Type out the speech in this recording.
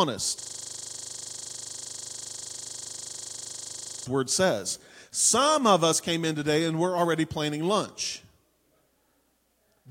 honest. word says. Some of us came in today and we're already planning lunch.